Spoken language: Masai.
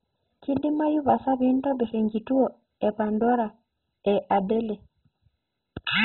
kidimayu pasa piintobirr enkituo ee pandora ee adele